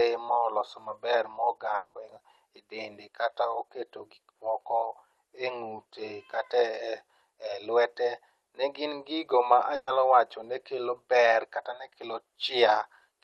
lee moloso maber magawo e dende kata oketo gikmoko e ng'ute kata e lwete ne gin gigo ma anyalo wacho ni kelo ber kata ne kelo chia